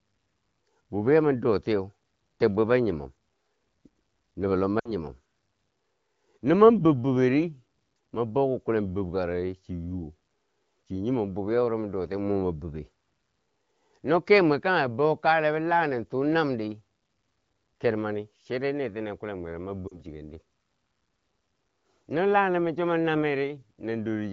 bu biya mo do tiyeu, teeb bwebo a nyumom, nobo lombo nyumom, no man bwob boberi mo bou ki kulen bwobkakori chi yuwo, chin nyumom bu biya wuro mudotiye nmo ma bube, no kemwe kanghe bou kale bou lanen too namdi ker mani che dai neti nen kwilen mwero mwa bwom chi kendi no lanenbo cho mwa nammeri nandorero